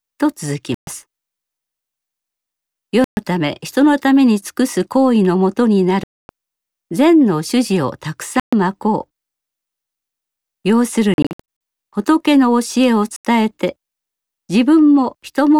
と続きす世ため人のために尽くす行為のもとになる禅の主事をたくさんまこう要するに仏の教えを伝えて自分も人